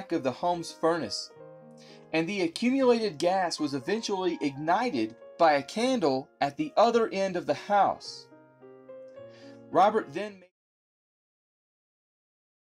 of the home's furnace and the accumulated gas was eventually ignited by a candle at the other end of the house. Robert then made a fast escape using the